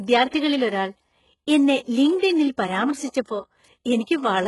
വിദ്യാർത്ഥികളിൽ ഒരാൾ എന്നെ ലിങ്ക്ഡ്ഇനിൽ പരാമർശിച്ചപ്പോ എനിക്ക് വളരെ